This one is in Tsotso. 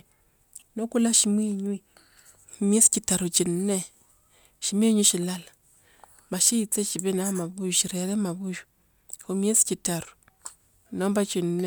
no okula shiminywi, khu miesi chitaru chinne, shiminywi shilala, ma siitche sibe na mabuyu shirere mabuyu, khumiesi chitaru, nomba chinne,